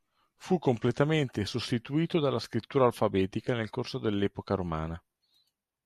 Fu completamente sostituito dalla scrittura alfabetica nel corso dell'epoca romana.